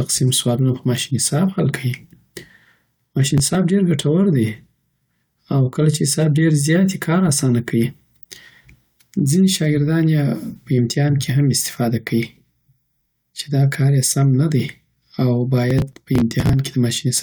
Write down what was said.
تقسیم سوالونه په ماشین حساب حل کوی ماشین حساب ډیر ګټور دی او کله چې حساب ډیری زیات یی کار اسانه کوی ځنیی شاکردان یی په امتحان کی هم استفاده کوی چی دا کار یی سم ندی او باید په امتحان کی د ماشی حساب